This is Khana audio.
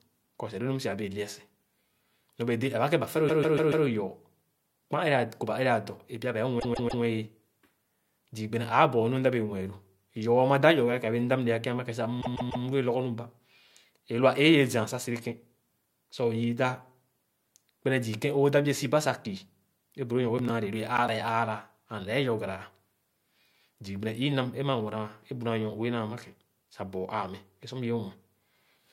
kɔ sah lõõ num sah abẽẽ lea seh. Nɔbẽẽ, ebara kẽ ba fe lõ yɔɔr, kpãn ere, kobã ere ãdɔ, é pya ba é mue ye. Zii gbene ããbɔɔ nu mda bẽẽ mue lõ. Yɔɔr ãmã dãp yɔgara kẽrẽ ãbere mda é mle ã kẽ amakẽn sah mm lu ye lɔgɔ nu bah. E’ lõ ã éé ye zãn sah serekẽn sah-o yii daa, kpene zii kẽn õ dáp ye siba sah kii é bu lõõ nyor-ue nããle. Lo é ããra, ẽ ããra and ee yɔgara ã. Zii gbene ii nam é maa muena é hu na nyor-ue naa-kamẽn sah bɔɔ ãã meh é sor m̃ ye mue.